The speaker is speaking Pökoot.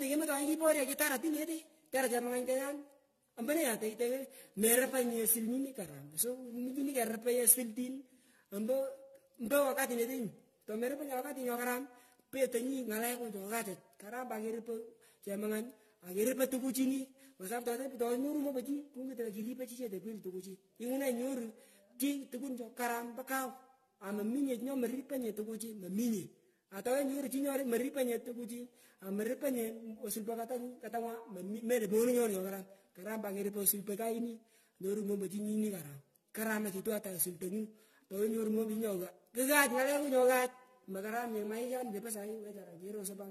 kikimutwonu kyatara tuch lenuyete tyaran chemangany tonyan ompone nya tenga merupanyinye osil nyini karam so muchini kerupoi osultinompo ompo wakati netenyi tomerupanyinye wakati nyokaram petoi nyi ngaleku nyi ngaleku changachach karam pat kerupoi chemangany akerupoi tuku chini kuosapu tonyorunyi mombochi kungut lo kweli kirupoi chichete tukuchi ingunanyi nyerru chii tukun chokaram mpo kaw amominye chii nyomoripoi nye tukuchi mominye atoiwenyi nyoru chi nyomoripoi nye tukuchi amorupoi nye asul po katanyi katangwa melo monung nyoni nyokaram karam pat kerupoi osul kayini nyorunyi mombochi nyinikaram karama chitu oto osul tongu towenyi nyoru mombochi nyonga kughach ngaleku nyoghach makaramnye maishamu po sahi wechara kerosoi pat